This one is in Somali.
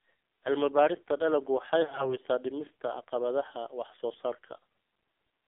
Cilmi-baarista dalaggu waxay caawisaa dhimista caqabadaha wax-soo-saarka.